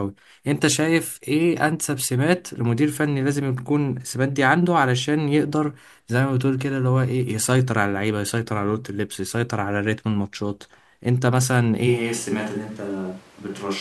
قوي انت شايف ايه انسب سمات لمدير فني لازم تكون السمات دي عنده علشان يقدر زي ما بتقول كده اللي هو ايه يسيطر على اللعيبه يسيطر على اوضه اللبس يسيطر على رتم الماتشات انت مثلا ايه هي السمات اللي انت بترشحها